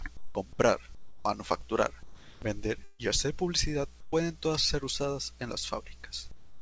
Comprar, manufacturar, vender y hacer publicidad pueden todas ser usadas en las fábricas.